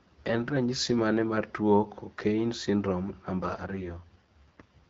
en ranyisi mane mar tuo Cockayne syndrome namba ariyo